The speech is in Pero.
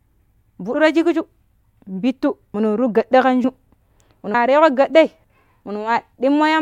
nfuɗɗuro̱ shikkiju npittu minun ni ga̱ɗɗa̱ ƙan shinu. Minu maa riiƙo ga̱ɗɗa̱i minun nwa ɗimmo̱